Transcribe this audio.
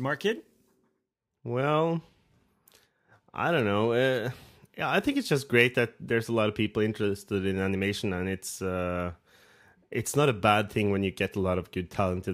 market. Well, I don't know. Uh, yeah, I think it's just great that there's a lot of people interested in animation, and it's uh, it's not a bad thing when you get a lot of good talent in